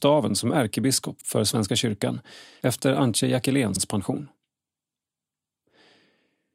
staven som ärkebiskop för Svenska kyrkan efter Antje Jackeléns pension.